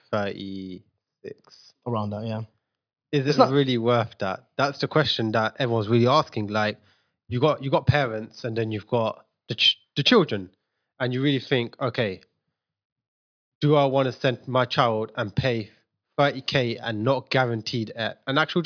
36. Around that, yeah. Is it not- really worth that? That's the question that everyone's really asking. Like, you got you got parents, and then you've got the ch- the children, and you really think, okay, do I want to send my child and pay 30k and not guaranteed at an actual